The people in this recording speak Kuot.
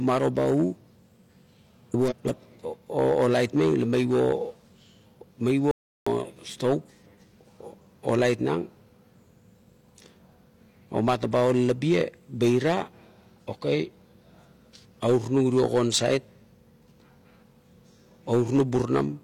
maro ba u, la buat o laitmeng meivo namo stor, o lait nang burunam.